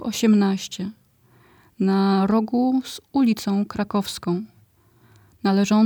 18, na rogu z ulicą Krakowską, należącą